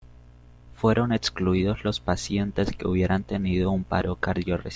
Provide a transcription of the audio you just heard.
Fueron excluidos los pacientes que hubieran tenido un paro